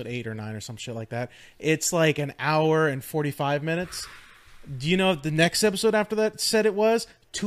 eight or nine or some shit like that. It's like an hour and 45 minutes. Do you know the next episode after that said it was two